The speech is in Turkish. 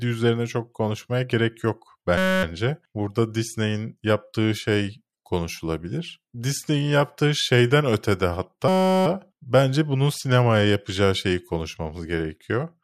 üzerine çok konuşmaya gerek yok bence. Burada Disney'in yaptığı şey konuşulabilir. Disney'in yaptığı şeyden ötede hatta Bence bunun sinemaya yapacağı şeyi konuşmamız gerekiyor.